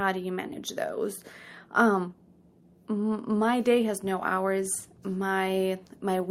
do you manage those um my day has no hours my my